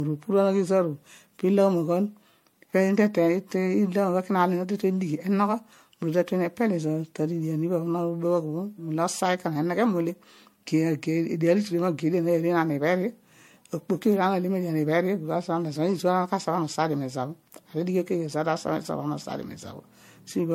opuran ezoor bho pin iloghom aghol iloghom eghol kin aar olo eena tetue edigh enogho molo ta tue ni apel ezoor tari edian bho ezoor no bebhiiy obho edian olo itu dio mage edian ibham gha dio mobaraka ibher io ar bho adighi bho keghe okpo izuan bo mologh teedian bho ulogh io aar bho adighi keghe ana usa mezo ama osa dio mezo bho ibha